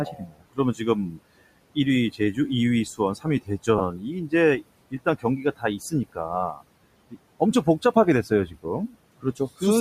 사실입니다. 어, 그러면 지금 1위 제주, 2위 수원, 3위 대전 이 이제 일단 경기가 다 있으니까 엄청 복잡하게 됐어요 지금. 그렇죠. 그싸움